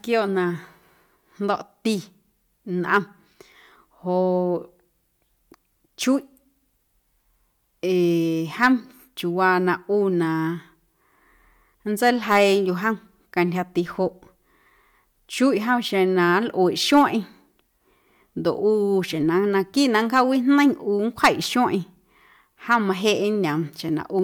quiooꞌ na jndo̱ꞌti nꞌom joꞌ chuiꞌ ee jom chiuuwaa na ꞌu na nntseiljeiindyuꞌ jom cantyjati joꞌ, chuiꞌ jom xeⁿ na nlꞌueꞌ xueⁿꞌeⁿ ndoꞌ ꞌu xjeⁿ na naquiiꞌ na nncjaawijneiⁿ ꞌu nncwjiꞌ xueⁿꞌeⁿ jomꞌ majeꞌ nñoom xjeⁿ na ꞌu